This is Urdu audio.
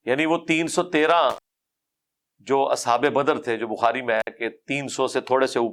یعنی وہ تین سو تیرہ جو اصحاب بدر تھے جو بخاری میں آیا کہ تین سو سے تھوڑے سے اوپر